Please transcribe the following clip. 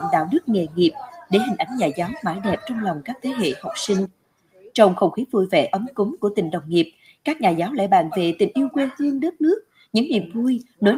đạo đức nghề nghiệp để hình ảnh nhà giáo mãi đẹp trong lòng các thế hệ học sinh. Trong không khí vui vẻ ấm cúng của tình đồng nghiệp, các nhà giáo lại bàn về tình yêu quê hương đất nước, những niềm vui, nỗi